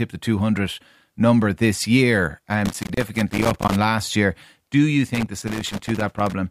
tip the 200 number this year, um, significantly up on last year. Do you think the solution to that problem